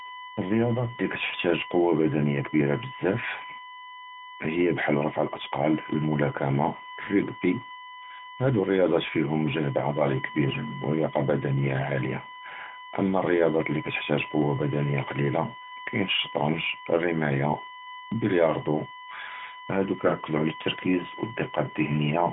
הַרִיַאדַה לִי קִתְחְתַاجְ קֻוַّة בְדַנִיָּה קְבִירָה בְזַאפ הִי בְחַל רַפְע אֵתְקַּל, הַמְלַאקַמָה, הַלְרִיקְבִּי, הֻדוּ הַרִיַאדָאת פִיהוּם גְּהְד עֻדְלִי קְבִיר וְלִיָּאקַה בְדַנִיָּה עֲלִיָּה, אַמָּא הַרִיַאדָאת לִי קִתְחְתַאגְ קֻוַّة בְדַנִיָּה קְלִילָה קַאִין הַשַּטְרַנג, הַרִמַּايָה, הַבִּלְיַארְדוּ, הֻדוּק יִרְכְּזוּ עַל הַתַּרְקִיז וְהַדִּקָּה הַזְהִינִיָּה,